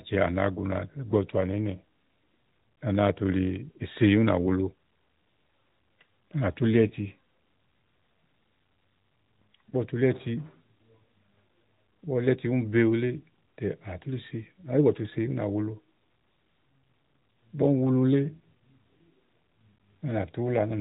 cɛ̀ɛ, à nà gunu ígbɔ, ɔwɔ tu ànà ínɛ̀, à nàáa tu yili seyì ú nà, wulu. úni à nà tu li áyiti ígbɔ ɔwɔ tu li áyiti igbɔ ɔwɔ li áyiti úni be wuléè zè à tú yili si à nàá zi gbúgbɔ̀ tu si ú nà wulu wulé úni à ná tú úlà úni à